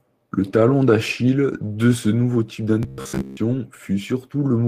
Le talon d'Achille de ce nouveau type d'interception fut surtout le